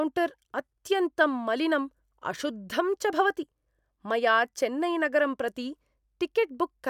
अत्यन्तं मलिनं अशुद्धं च भवति, मया चेन्नैनगरं प्रति टिकेट् बुक्